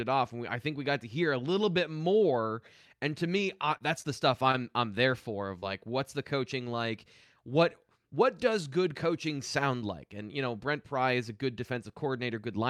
it off. And we, I think we got to hear a little bit more. And to me, uh, that's the stuff I'm I'm there for. Of like, what's the coaching like? What what does good coaching sound like? And you know, Brent Pry is a good defensive coordinator, good